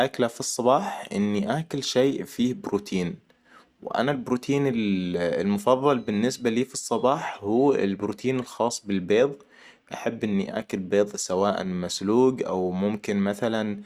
أكله في الصباح إني اكل شيء فيه بروتين. وانا البروتين ال-المفضل بالنسبة لي في الصباح هو البروتين الخاص بالبيض. احب إني أكل بيض سواء مسلوق او ممكن مثلاً